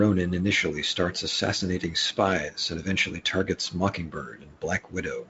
Ronin initially starts assassinating spies and eventually targets Mockingbird and Black Widow.